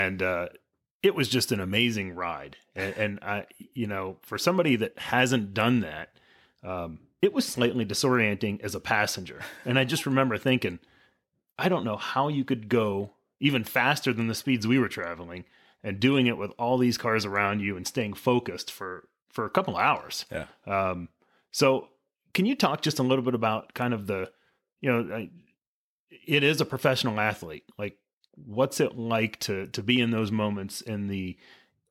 and uh, it was just an amazing ride. And, and, I, you know, for somebody that hasn't done that, um, it was slightly disorienting as a passenger. And I just remember thinking, I don't know how you could go even faster than the speeds we were traveling and doing it with all these cars around you and staying focused for for a couple of hours. Yeah. Um, so can you talk just a little bit about kind of the, you know, I, it is a professional athlete. Like, what's it like to to be in those moments and the